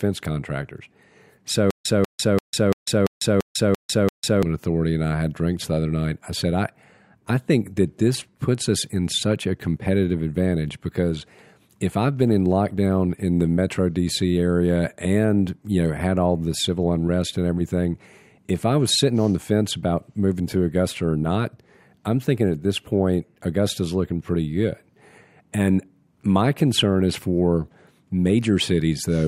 contractors. So Authority, and I had drinks the other night. I said, I, I think that this puts us in such a competitive advantage because if I've been in lockdown in the Metro DC area and you know had all the civil unrest and everything, if I was sitting on the fence about moving to Augusta or not, I'm thinking at this point Augusta's looking pretty good, and my concern is for major cities though